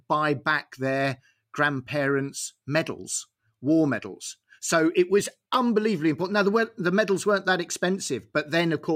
buy back their grandparents' medals, war medals. So it was unbelievably important. Now, the, the, medals weren't that expensive, but then, of